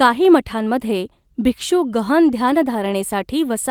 काही मठांमध्ये, भिक्षु गहन ध्यानधारणेसाठी वसा